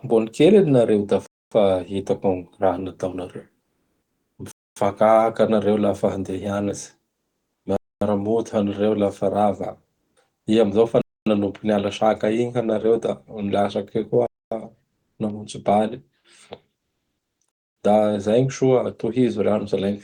Mbô nikely an nareo dafa hitako gn ny raha nataonareo. Mifakaka anareo lafa handea hianatsy. Miara-mody hanareo lafa rava. I amzao fa nanomboky niala saka igny hanareo da niaraky koa namonjy baly. Da zay gny soa, tohizo riano zalahy gny